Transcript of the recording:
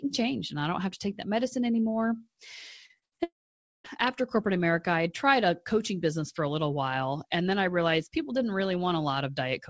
changed. And I don't have to take that medicine anymore. after corporate America, I tried a coaching business for a little while. And then I realized people didn't really want a lot of diet